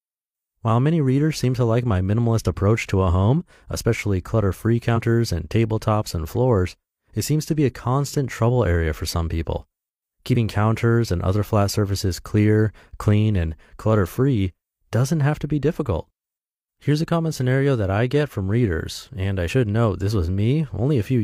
While many readers seem to like my minimalist approach to a home, especially clutter free counters and tabletops and floors, it seems to be a constant trouble area for some people. Keeping counters and other flat surfaces clear, clean, and clutter free doesn't have to be difficult. Here's a common scenario that I get from readers, and I should note this was me only a few